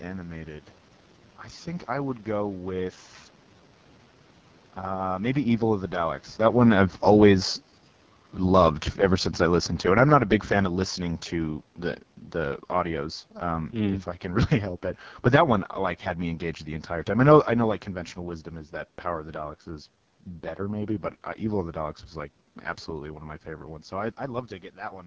animated. I think I would go with uh, maybe Evil of the Daleks. That one I've always loved ever since I listened to, and I'm not a big fan of listening to the the audios, um, mm. if I can really help it. But that one like had me engaged the entire time. I know I know like conventional wisdom is that Power of the Daleks is better maybe, but uh, Evil of the Daleks was like absolutely one of my favorite ones. So I I'd love to get that one